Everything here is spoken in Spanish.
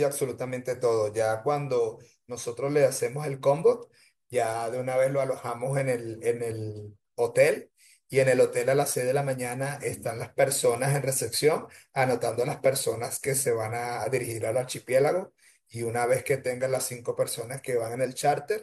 absolutamente todo. Ya cuando nosotros le hacemos el combo, ya de una vez lo alojamos en el, en el hotel y en el hotel a las 6 de la mañana están las personas en recepción anotando las personas que se van a dirigir al archipiélago y una vez que tengan las cinco personas que van en el charter,